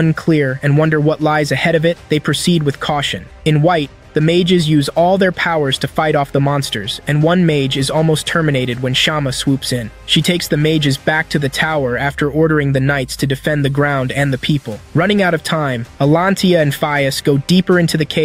unclear and wonder what lies ahead of it. They proceed with caution. In white, the mages use all their powers to fight off the monsters, and one mage is almost terminated when Shama swoops in. She takes the mages back to the tower after ordering the knights to defend the ground and the people. Running out of time, Alantia and Fias go deeper into the